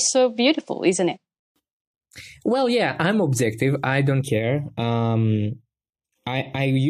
so beautiful, isn't it? Well, yeah, I'm objective. I don't care. Um, I I used